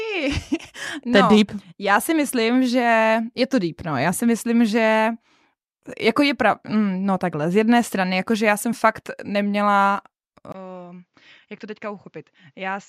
to no, deep. Já si myslím, že je to deep, no. Já si myslím, že jako je prav... Mm, no takhle, z jedné strany, jakože já jsem fakt neměla Uh, jak to teďka uchopit? Já